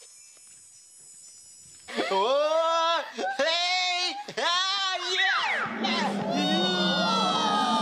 Whoa.